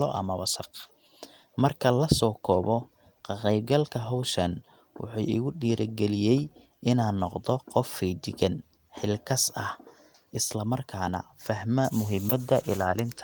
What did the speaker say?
ama wasaq, marka lasoo koobo kaqeyb galka howshan wuxuu igu diiri galiyay inaan noqdo qof feejigan, isla markaana fahma muhiimada ilaalinta